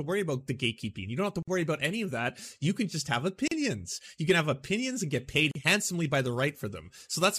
worry about the gatekeeping. You don't have to worry about any of that. You can just have opinions. You can have opinions and get paid handsomely by the right for them. So that's